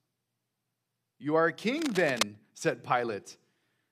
You are a king, then, said Pilate.